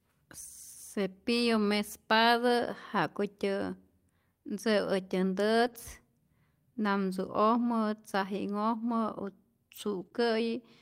Cepillo mespatä ja'kutyä ntze'u äjtyä ntätz namtzu'ojmä, tzaji'nhojmä o tzu'kä'yi,